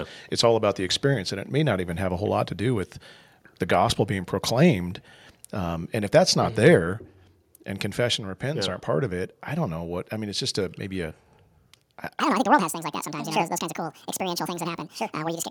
yeah. it's all about the experience and it may not even have a whole lot to do with the gospel being proclaimed um, and if that's not mm-hmm. there and confession and repentance yeah. aren't part of it, I don't know what. I mean, it's just a maybe a. I, I don't know. I think the world has things like that sometimes. You know, sure. those those kinds of cool experiential things that happen. Sure. Uh, where you just get